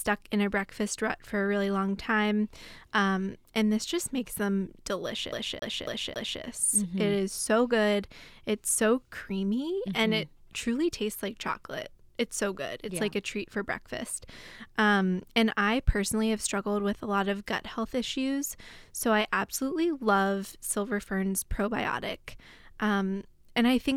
stuck in a breakfast rut for a really long time. Um, and this just makes them delicious. Mm-hmm. It is so good. It's so creamy mm-hmm. and it truly tastes like chocolate. It's so good. It's yeah. like a treat for breakfast. Um, and I personally have struggled with a lot of gut health issues. So I absolutely love Silver Fern's probiotic. Um, and I think